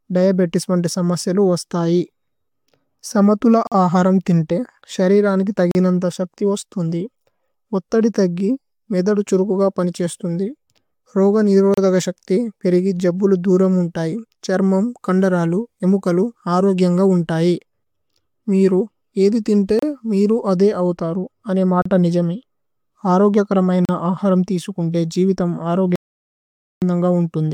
അരോഗിഅന്ഗ ഉന്തൈ, മ്രി, ഏദി തിന്തി മിരു അദിയഓതര അനിയമത നിജമ് അരോഗിയകരമയന അഹരമ് ഥിസികന്തി ജിവിഥമ് അരോഗിഅന്ഗ അനന്ദന്ഗ ഉന്തൈ।